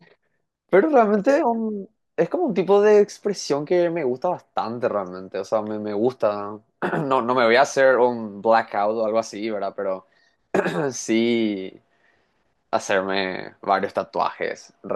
Pero realmente un- es como un tipo de expresión que me gusta bastante realmente. O sea, me, me gusta. No, no me voy a hacer un blackout o algo así, ¿verdad? Pero sí. hacerme varios tatuajes,